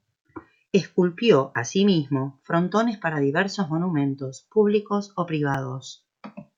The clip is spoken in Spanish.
Esculpió así mismo frontones para diversos monumentos públicos o privados.